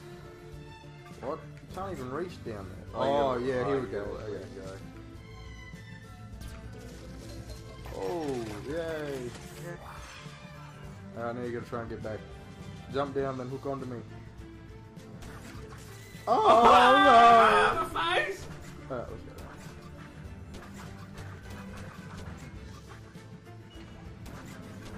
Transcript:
What? can't even reach down there. Oh, oh yeah, here we go. Okay. go. Oh, yay. I right, know you're gonna try and get back. Jump down, then hook onto me. Oh, oh no! Right, let's go.